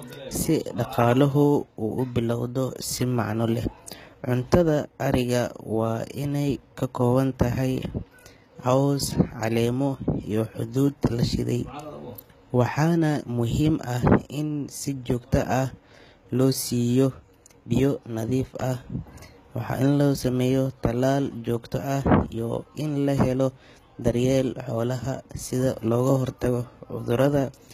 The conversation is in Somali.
si dhaqaaluhu u bilowdo si macno leh. Cuntada ariga waa inay ka kooban tahay caws, caleemo iyo hadhuudh la shiiday, waxaana muhiim ah in si joogto ah loo siiyo biyo nadiif ah. Waa muhiim in la sameeyo tallaal joogto ah iyo in la helo daryeel xoolaha ah si looga hortago cudurada